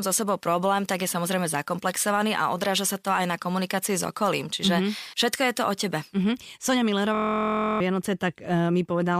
so sebou problém, tak je samozrejme zakomplexovaný a odráža sa to aj na komunikácii s okolím. Čiže mm-hmm. všetko je to o tebe. Mm-hmm. Sonia Millerová, Vianoce, tak uh, mi povedala,